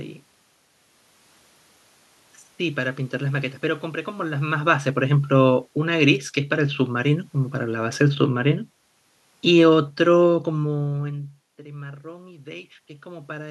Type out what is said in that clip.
ahí. Sí, para pintar las maquetas, pero compré como las más bases, por ejemplo, una gris que es para el submarino, como para la base del submarino Y otro como entre marrón y beige, que es como para